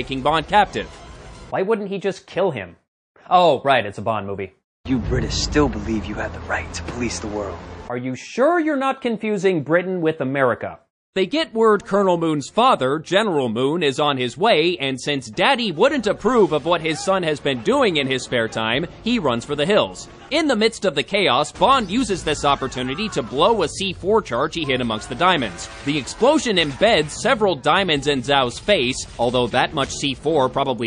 taking Bond captive. Why wouldn't he just kill him? Oh, right, it's a Bond movie. You British still believe you have the right to police the world. Are you sure you're not confusing Britain with America? They get word Colonel Moon's father, General Moon, is on his way, and since Daddy wouldn't approve of what his son has been doing in his spare time, he runs for the hills. In the midst of the chaos, Bond uses this opportunity to blow a C4 charge he hid amongst the diamonds. The explosion embeds several diamonds in Zhao's face, although that much C4 probably